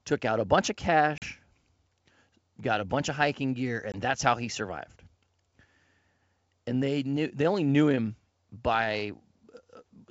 Took out a bunch of cash, got a bunch of hiking gear, and that's how he survived. And they knew they only knew him by